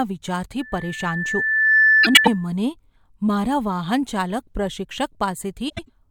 વિચારથી પરેશાન છું અને મને મારા વાહનચાલક પ્રશિક્ષક પાસેથી